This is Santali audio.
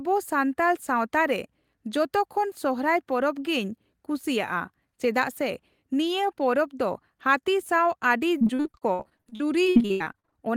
ᱟᱵᱚ ᱥᱟᱱᱛᱟᱞ ᱥᱟᱣᱛᱟ ᱨᱮ ᱡᱚᱛᱚ ᱠᱷᱚᱱ ᱥᱚᱨᱦᱟᱭ ᱯᱚᱨᱚᱵᱽ ᱜᱮᱧ ᱠᱩᱥᱤᱭᱟᱜᱼᱟ ᱾ ᱪᱮᱫᱟᱜ ᱥᱮ ᱱᱤᱭᱟᱹ ᱯᱚᱨᱚᱵᱽ ᱫᱚ ᱦᱟᱹᱛᱤ ᱥᱟᱣ ᱟᱹᱰᱤ ᱡᱩᱛ ᱠᱚ ᱡᱩᱨᱤᱭ ᱜᱮᱭᱟ ᱚᱱᱟ